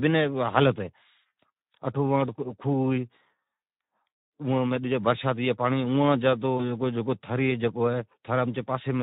ائین اونٹھ کھو ھی، ائین برساتی جی امچی